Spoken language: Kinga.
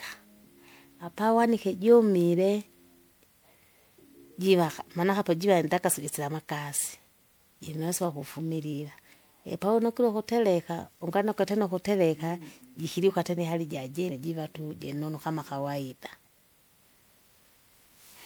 Apa uwanike jumele, jivaka maana akapo jiva endaka silisila amakasi, jinu uweso wakufumilila, ipa uwinukilo ikutereka, unganukwe tena ukutereka jikiriuka tena ihali jajine jiva tu jinonu kama kawaida.